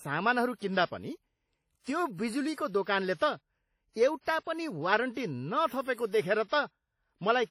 सामानहरू किन्दा पनि त्यो बिजुलीको दोकानले त एउटा पनि वारन्टी नथपेको देखेर त मलाई